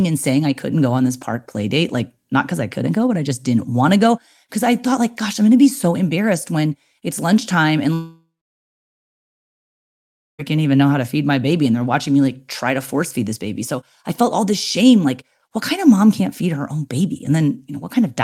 and saying I couldn't go on this park play date, like not because I couldn't go, but I just didn't want to go because I thought, like, gosh, I'm going to be so embarrassed when it's lunchtime and freaking even know how to feed my baby and they're watching me like try to force feed this baby. So I felt all this shame, like, what kind of mom can't feed her own baby? And then, you know, what kind of